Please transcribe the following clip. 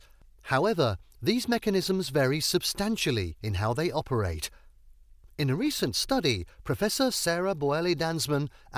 However, these mechanisms vary substantially in how they operate. In a recent study, Professor Sarah Bauerle Danzman